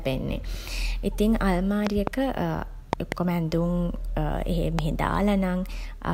ලැබෙන්නේ. ඉතින් අල්මාරියක ඔක්කොම ඇඳුම් එහෙ මෙහෙ දාල නම්,